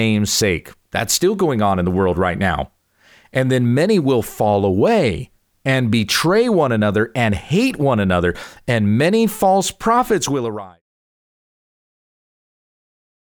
name's sake. That's still going on in the world right now. And then many will fall away and betray one another and hate one another, and many false prophets will arise and lead many astray.